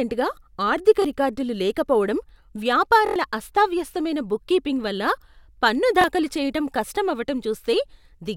ఆర్థిక రికార్డులు లేకపోవడం, వ్యాపారాల అస్తావ్యస్తమైన బుక్ కీపింగ్ వల్ల పన్ను దాఖలు చేయటం కష్టం అవ్వటం చూస్తే